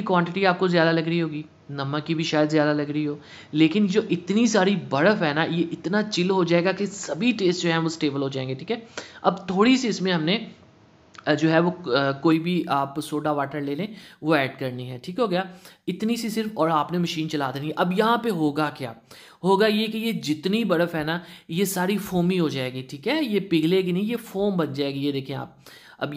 quantity आपको ज़्यादा लग रही होगी नमक की भी शायद ज़्यादा लग रही हो लेकिन जो इतनी सारी बर्फ़ है ना ये इतना चिल हो जाएगा कि सभी टेस्ट जो है वो स्टेबल हो जाएंगे ठीक है अब थोड़ी सी इसमें हमने जो है वो कोई भी आप सोडा वाटर ले लें वो ऐड करनी है ठीक हो गया इतनी सी सिर्फ और आपने मशीन चला देनी है अब यहाँ पे होगा क्या होगा ये कि ये जितनी बर्फ़ है ना ये सारी फोमी हो जाएगी ठीक है ये पिघलेगी नहीं ये फोम बन जाएगी ये देखें आप अब